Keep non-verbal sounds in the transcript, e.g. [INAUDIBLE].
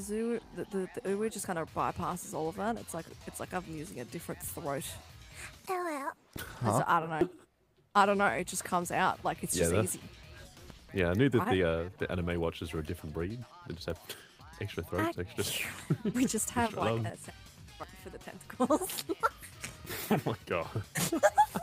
Zoo, the, the, the Uwe just kind of bypasses all of that. It's like it's like I'm using a different throat. well. Huh? I don't know. I don't know. It just comes out like it's yeah, just easy. Yeah, I knew that I... the uh, the anime watchers were a different breed. They just have Extra throats, extra. [LAUGHS] we just have like love. a throat for the tentacles. [LAUGHS] [LAUGHS] oh my god.